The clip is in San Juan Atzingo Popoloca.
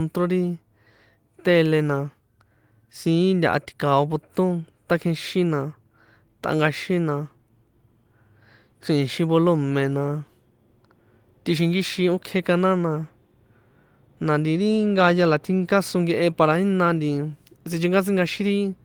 control ri tele na siín ntaha tikao botón takjenxin, na tꞌankaxin na, chri̱ixin volumen na, tꞌixinkixin ókje canal na, na nti rii nkaya la tjinka so nkehe para jína nti sinchekatsínkaxin ri